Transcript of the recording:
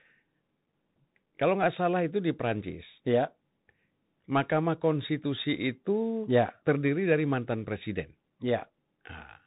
Kalau nggak salah itu di Prancis. Iya. Mahkamah Konstitusi itu ya. terdiri dari mantan presiden. Iya. Nah,